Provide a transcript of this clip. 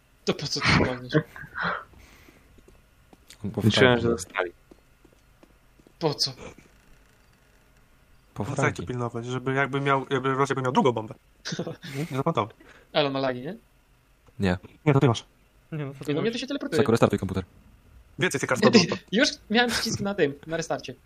To po co ty planujesz? Myślałem, że dostali. Po co? Po Chcę no tak to pilnować, żeby jakby miał, jakby w razie jakby miał drugą bombę. nie, nie zapamiętałem. Ale on ma lagi, nie? Nie. Nie, to ty masz. Nie no, ty no mnie to się teleportuje. Saku, restartuj komputer. Więcej tych kart padło. Już miałem przycisk na tym, na restarcie.